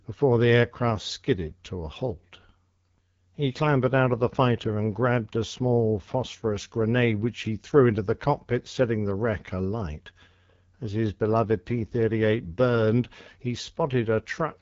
before the aircraft skidded to a halt. He clambered out of the fighter and grabbed a small phosphorus grenade which he threw into the cockpit, setting the wreck alight. As his beloved P 38 burned, he spotted a truckload